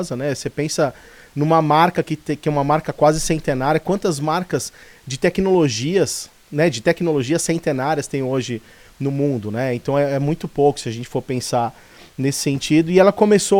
né? Você pensa numa marca que, te, que é uma marca quase centenária, quantas marcas de tecnologias né, de tecnologias centenárias tem hoje no mundo, né? Então é, é, muito pouco se a gente for pensar nesse sentido. E ela começou